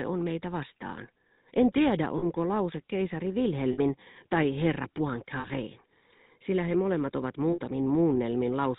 on meitä vastaan. En tiedä, onko lause keisari Wilhelmin tai herra Poincaréen, sillä he molemmat ovat muutamin muunnelmin